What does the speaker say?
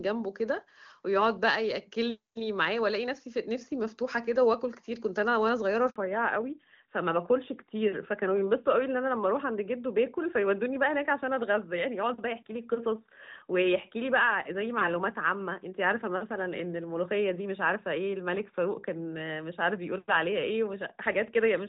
جنبه كده ويقعد بقى ياكلني معاه والاقي نفسي في نفسي مفتوحه كده واكل كتير كنت انا وانا صغيره رفيعه قوي فما باكلش كتير فكانوا ينبسطوا قوي ان انا لما اروح عند جده باكل فيودوني بقى هناك عشان اتغذى يعني يقعد بقى يحكي لي قصص ويحكي لي بقى زي معلومات عامة انت عارفة مثلا ان الملوخية دي مش عارفة ايه الملك فاروق كان آه، مش عارف بيقول عليها ايه ومش حاجات كده يعني مش